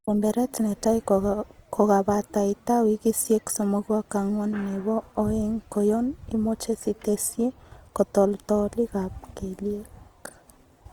semberet netai kokabataita wikisiek somoku ak angwan. Nebo oeng' koyon imoche sitesyi katoltolikab keliek.